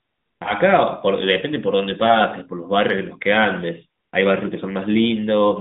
Acá por- depende por dónde pases, por los barrios en los que andes. Hay barrios que son más lindos,